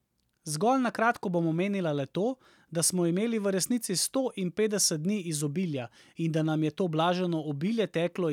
Zgolj na kratko bom omenila le to, da smo imeli v resnici sto in petdeset dni izobilja in da nam je to blaženo obilje teklo